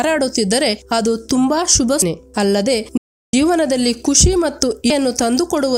ಹಾರಾಡುತ್ತಿದ್ದರೆ ಅದು ತುಂಬಾ ಶುಭ ಅಲ್ಲದೆ ಜೀವನದಲ್ಲಿ ಖುಷಿ ಮತ್ತು ಏಳಿಗೆಯನ್ನು ತಂದುಕೊಡುವುದರಲ್ಲಿ